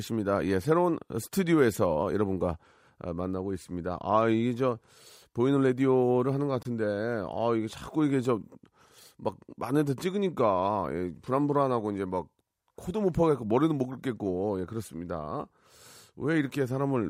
계십니다. 예, 새로운 스튜디오에서 여러분과 아, 만나고 있습니다. 아, 이게 저, 보이는 라디오를 하는 것 같은데, 아, 이게 자꾸 이게 저, 막, 많은데 찍으니까, 예, 불안불안하고 이제 막, 코도 못 파겠고, 머리도 못 긁겠고, 예, 그렇습니다. 왜 이렇게 사람을